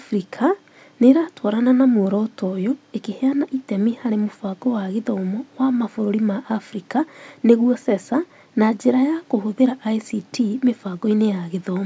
Africa nĩ ĩratwarana na muoroto ũyũ, ĩkĩheana itemi harĩ mũbango wa gĩthomo wa mabũrũri ma Africa (CESA) na njĩra ya kũhũthĩra ICT mĩbango-inĩ ya gĩthomo.